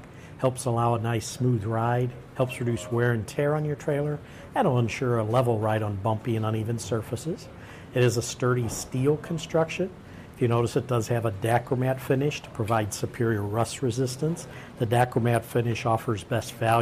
helps allow a nice smooth ride, helps reduce wear and tear on your trailer, and will ensure a level ride on bumpy and uneven surfaces. It is a sturdy steel construction. If you notice, it does have a Dacromet finish to provide superior rust resistance. The Dacromet finish offers best value